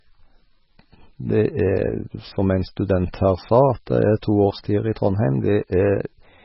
Det er som en student her sa, at det er to årstider i Trondheim, det er